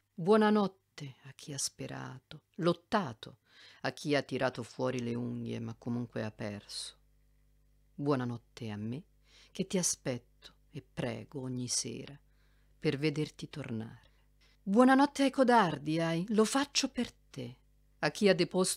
Buonanotte a chi ha sperato, lottato, a chi ha tirato fuori le unghie ma comunque ha perso. Buonanotte a me, che ti aspetto e prego ogni sera per vederti tornare. Buonanotte ai codardi, ai, lo faccio per te a chi ha deposto